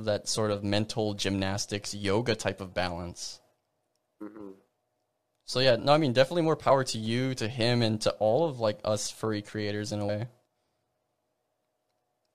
that sort of mental gymnastics yoga type of balance mm-hmm. so yeah no i mean definitely more power to you to him and to all of like us furry creators in a way